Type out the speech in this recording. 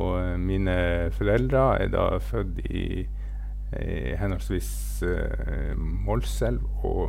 Og mine foreldre er da født i i henholdsvis Målselv og